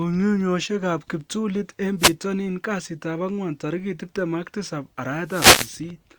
Kong'ung'unyosiek ab kiptulit en bitonin kasitab ang'wan tarigit 27/08.